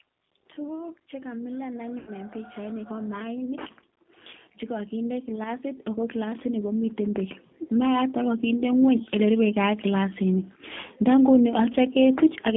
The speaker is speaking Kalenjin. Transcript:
Tuguk che kamilan anyun en pichaini ko maainik chekoginde kilasit ago kilasini komiten beek. Maayat age kogokind engweny ole rube ge ak kilasini ak kityo ketuch ak